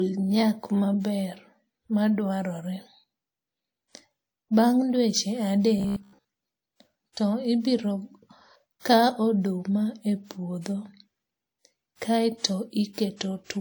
nyak maber madwarore. Bang' dweche adek to ibiro ka oduma e puodho kaeto iketo